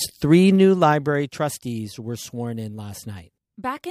three new library trustees were sworn in last night. Back in